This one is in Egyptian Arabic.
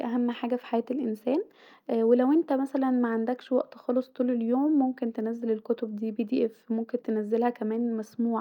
اهم حاجه في حياه الانسان ولو انت مثلا معندكش وقت خالص طول اليوم ممكن تنزل الكتب دي بي دي اف ممكن تنزلها كمان مسموعه